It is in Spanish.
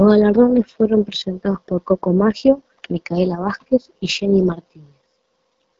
galardones fueron presentados por Coco Maggio, Micaela Vázquez y Jenny Martínez.